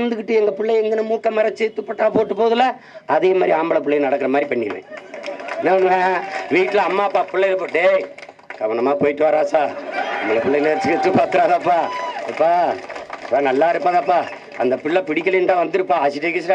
பயந்துக்கிட்டு எங்க பிள்ளை எங்கன்னு மூக்க மறைச்சு துப்பட்டா போட்டு போதில் அதே மாதிரி ஆம்பளை பிள்ளை நடக்கிற மாதிரி பண்ணிடுவேன் என்ன வீட்டில் அம்மா அப்பா பிள்ளைய போட்டே கவனமாக போயிட்டு வராசா நம்மளை பிள்ளை நேர்ச்சிக்கிட்டு பார்த்துறாதாப்பா அப்பா இப்போ நல்லா இருப்பாதாப்பா அந்த பிள்ளை பிடிக்கலன்ட்டா வந்துருப்பா அசிட்டே கிசிட்டு